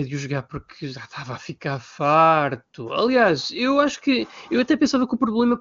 de o jogar porque já estava a ficar farto. Aliás, eu acho que eu até pensava que o problema